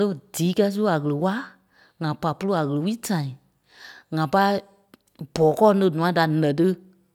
li díi kɛ́ɛi su a ɣele wala, ŋa pâ pôlu a ɣele wulii tãi, ŋa pâi bɔkɔɔ̂ŋ tí nûai da nɛ̀ tí